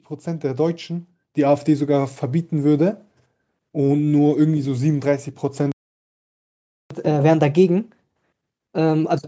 Prozent der Deutschen die AfD sogar verbieten würde und nur irgendwie so 37 Prozent äh, wären dagegen. Ähm, also